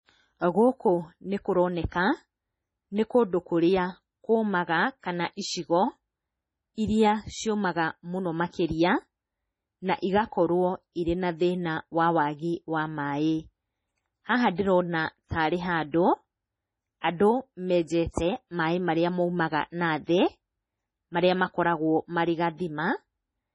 Gũkũ nĩ kũroneka, nĩ kũndũ kũrĩa kũmaga kana icigo iria ciũmaga mũno makĩria, na igakorwo irĩ na thĩna wa wagi wa maĩ. Haha ndĩrona tarĩ handũ, andũ menjete maĩ marĩa maumaga nathĩ, marĩa makoragwo marĩ gathima,